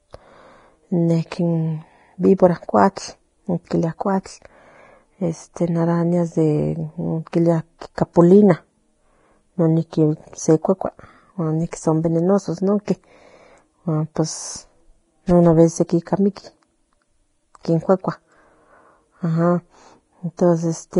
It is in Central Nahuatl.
vivora cuatl in con quilia cuatl este in arañas este con cuilia tu capulina non ninqui se cuacua guan ninkinse venenosa nonque guan pos non pues aveces miqui kin cuacua ajam entonces